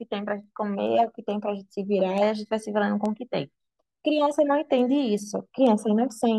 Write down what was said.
tem para a gente comer, é o que tem para a gente se virar, e a gente vai se virando com o que tem. Criança não entende isso. Criança é inocente,